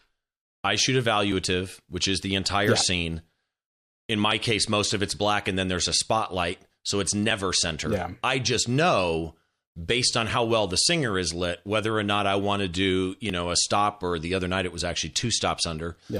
I shoot evaluative, which is the entire yeah. scene in my case, most of it's black and then there's a spotlight, so it's never centered. Yeah. I just know based on how well the singer is lit, whether or not I want to do, you know, a stop or the other night it was actually two stops under.